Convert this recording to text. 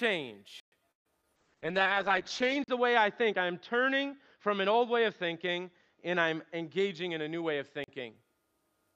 change. And that as I change the way I think, I'm turning from an old way of thinking and I'm engaging in a new way of thinking.